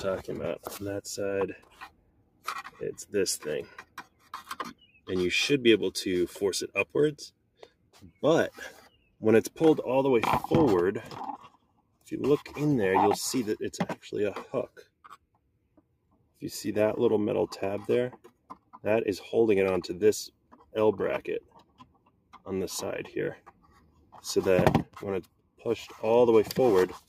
talking about. On that side, it's this thing. And you should be able to force it upwards, but when it's pulled all the way forward, you look in there, you'll see that it's actually a hook. If you see that little metal tab there, that is holding it onto this L bracket on the side here. So that when it's pushed all the way forward,